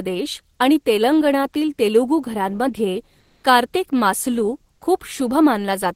प्रदेश आणि तेलंगणातील तेलुगू घरांमध्ये कार्तिक मासलू खूप शुभ मानला